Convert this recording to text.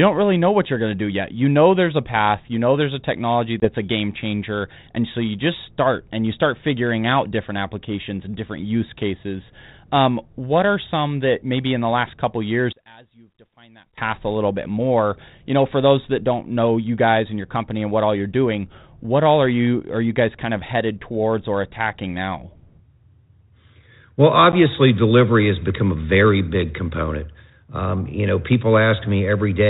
don't really know what you're going to do yet. You know there's a path, you know there's a technology that's a game changer, and so you just start and you start figuring out different applications and different use cases. Um, what are some that maybe in the last couple years, as you've defined that path a little bit more, you know, for those that don't know you guys and your company and what all you're doing, what all are you are you guys kind of headed towards or attacking now? Well, obviously, delivery has become a very big component. Um, you know, people ask me every